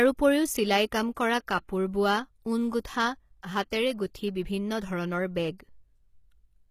তাৰোপৰিও চিলাই কাম কৰা কাপোৰ বোৱা, ঊণ গুঠা, হাতেৰে গুঠি বিভিন্ন ধৰণৰ বেগ